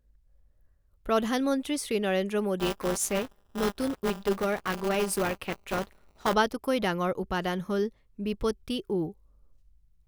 প্ৰধানমন্ত্ৰী শ্ৰী নৰেন্দ্ৰ মোদীয়ে কৈছে, নতুন উদ্যোগৰ আগুৱাই যোৱাৰ ক্ষেত্ৰত সবাতোকৈডাঙৰ উপাদান হ ল, বিপত্তি ও